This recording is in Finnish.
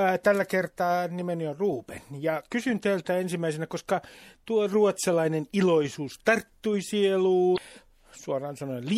Ää, tällä kertaa nimeni on Ruben ja kysyn teiltä ensimmäisenä, koska tuo ruotsalainen iloisuus tarttui sieluun, suoraan sanoen